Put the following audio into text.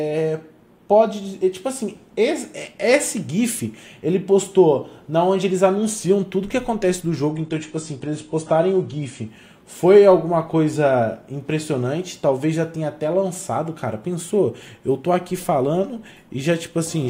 pode. É, tipo assim, esse, é, esse GIF ele postou na onde eles anunciam tudo que acontece do jogo. Então, tipo assim, pra eles postarem o GIF foi alguma coisa impressionante. Talvez já tenha até lançado, cara. Pensou? Eu tô aqui falando e já, tipo assim,